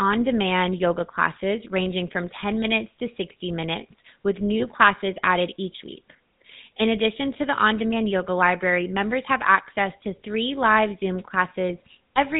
on demand yoga classes ranging from 10 minutes to 60 minutes, with new classes added each week. In addition to the on demand yoga library, members have access to three live Zoom classes every